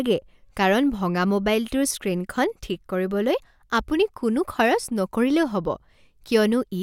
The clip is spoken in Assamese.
কাৰণ ভঙা মোবাইলটোৰ স্ক্ৰীণখন ঠিক কৰিবলৈ আপুনি কোনো খৰচ নকৰিলেও হ'ব কিয়নো